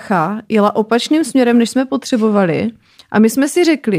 bacha jela opačným směrem, než jsme potřebovali a my jsme si řekli,